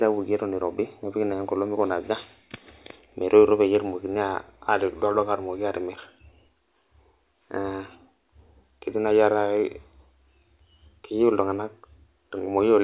eitayioki eton eirobi nepiki naa enkolong meikunaja metoito pee etumokini duo awaita olduka ashomo atimir. keidim naaji ataasa keyeiu iltunganak tenkumoki